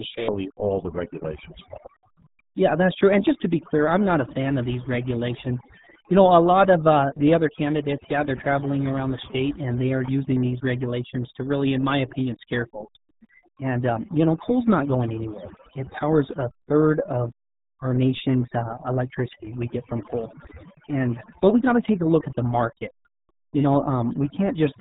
necessarily all the regulations' fault. Yeah, that's true. And just to be clear, I'm not a fan of these regulations. You know, a lot of uh, the other candidates, yeah, they're traveling around the state and they are using these regulations to really, in my opinion, scare folks. And, um, you know, coal's not going anywhere. It powers a third of our nation's uh, electricity we get from coal. And, but we got to take a look at the market. You know, um, we can't just